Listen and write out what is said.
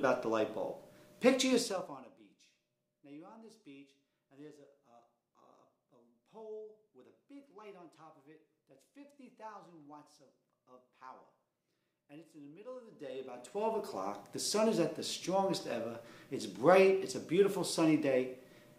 about the light bulb. Picture yourself on a beach. Now you're on this beach and there's a, a, a, a pole with a big light on top of it that's 50,000 watts of, of power. And it's in the middle of the day, about 12 o'clock. The sun is at the strongest ever. It's bright, it's a beautiful sunny day.